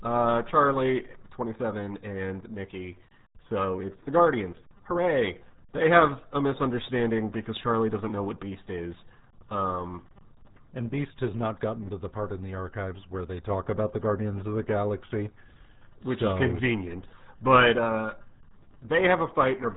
uh, Charlie, 27, and Nikki. So it's the Guardians. Hooray! They have a misunderstanding because Charlie doesn't know what Beast is. Um, and Beast has not gotten to the part in the archives where they talk about the Guardians of the Galaxy. Which so... is convenient. But uh, they have a fight and are